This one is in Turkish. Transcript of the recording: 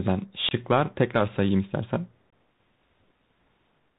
yüzden şıklar tekrar sayayım istersen.